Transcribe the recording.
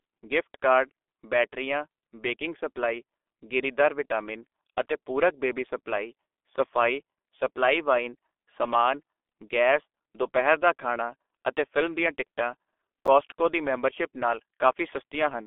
gift card, ਬੈਟਰੀਆਂ, baking supply, ਗਿਰੀਦਾਰ vitamin ਅਤੇ ਪੂਰਕ ਬੇਬੀ ਸਪਲਾਈ, ਸਫ਼ਾਈ, ਸਪਲਾਈ ਵਾਈਨ, ਸਮਾਨ, ਗੈਸ, ਦੁਪਹਿਰ ਦਾ ਖਾਣਾ ਅਤੇ ਫ਼ਿਲਮ ਦੀਆਂ ਟਿਕਟਾਂ ਕੌਸਟਕੋ ਦੀ ਮੈਂਬਰਸ਼ਿਪ ਨਾਲ ਕਾਫੀ ਸਸਤੀਆਂ ਹਨ